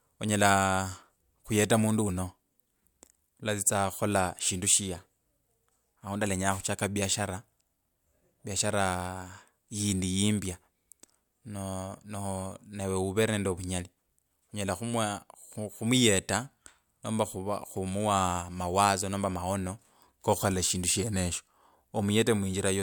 Onyala khuyeta mundu uno. ulatsista khukhola shindu shiya. Aundi alanye khuchaka ebiashara, biashara yindi. No no no newe uvere nende ovunyali, onyela khumuwa, khu khumuyeta, nomba khuva khumuwa mawazo nkmba maono kokhukhola shindu sheneshyo. Omuyete muinjira